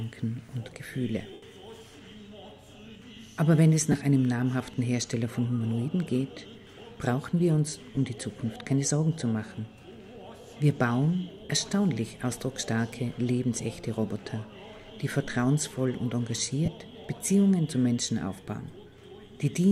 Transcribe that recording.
Gedanken und Gefühle. Aber wenn es nach einem namhaften Hersteller von Humanoiden geht, brauchen wir uns um die Zukunft keine Sorgen zu machen. Wir bauen erstaunlich ausdrucksstarke, lebensechte Roboter, die vertrauensvoll und engagiert Beziehungen zu Menschen aufbauen, die